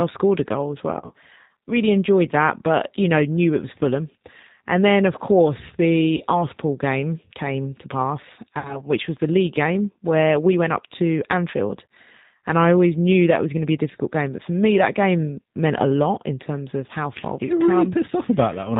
scored a goal as well. Really enjoyed that, but you know, knew it was Fulham. And then, of course, the Arsenal game came to pass, which was the league game where we went up to Anfield. And I always knew that was going to be a difficult game, but for me, that game meant a lot in terms of how far we. You were come. really pissed off about that when